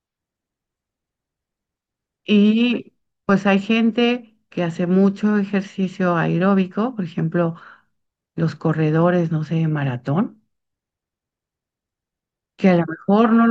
Y pues hay gente que hace mucho ejercicio aeróbico, por ejemplo, los corredores, no sé, de maratón que a lo mejor no